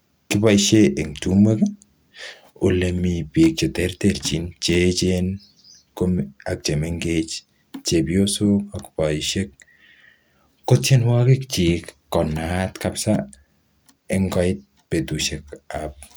kiboishen en tumweek iih olemii biik cheterterchin cheecheen ak chemengeech, chebyosook ak boisheek, ko tyenwogiik kyiik konaat kabisa ngoit betushek